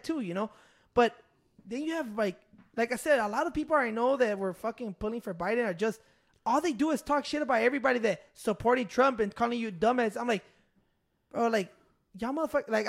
too, you know. But then you have like, like I said, a lot of people I know that were fucking pulling for Biden are just all they do is talk shit about everybody that supported Trump and calling you dumbass. I'm like, bro, like y'all motherfucker. Like